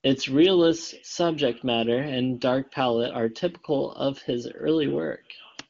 Its realist subject matter and dark palette are typical of his early work.